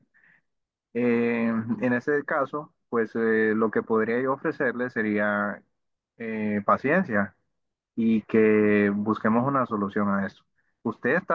eh, en ese caso, pues eh, lo que podría yo ofrecerle sería eh, paciencia. y que busquemos una solución a esto. ¿Usted está